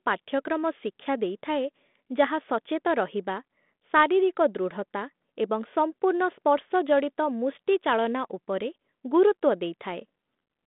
ପାଠ୍ୟକ୍ରମ ଶିକ୍ଷା ଦେଇଥାଏ ଯାହା 'ସଚେତ ରହିବା', 'ଶାରୀରିକ ଦୃଢ଼ତା' ଏବଂ 'ସମ୍ପୂର୍ଣ୍ଣ ସ୍ପର୍ଶଜଡ଼ିତ ମୁଷ୍ଟିଚାଳନା' ଉପରେ ଗୁରୁତ୍ୱ ଦେଇଥାଏ ।